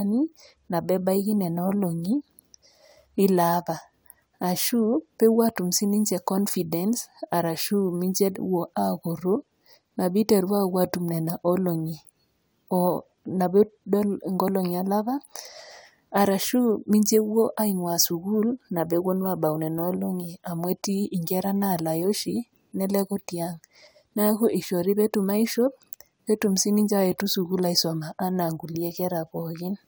nabo ebaya nena olong'i ilo aapa, ashu epuo aatum sininche convidence ashu mincho epuo aakuru nabo eiteru aapuo adol nena olong'i nabo edol ingolong'i olapa arashu mincho ewuo aing'waa sukuul nabo ewuo nu aabau nena olong'i amu etii inkera naalayu oshi neleku tiang', neaku eishori pee etum aishop pee etum sii ninche aetu sukuul aisomata anaa inkulie kera pookin.